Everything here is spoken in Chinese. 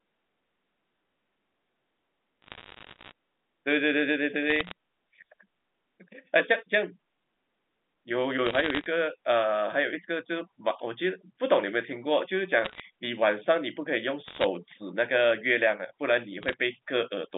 对对对对对对对，呃，这样这样有有还有一个呃，还有一个就是晚，我记得不懂你有没有听过，就是讲你晚上你不可以用手指那个月亮的，不然你会被割耳